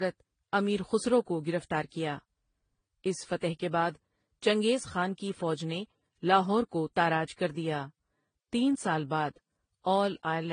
حضرت امیر خسرو کو گرفتار کیا اس فتح کے بعد چنگیز خان کی فوج نے لاہور کو تاراج کر دیا تین سال بعد آل